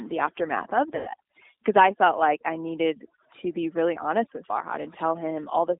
the aftermath of that because i felt like i needed to be really honest with farhad and tell him all the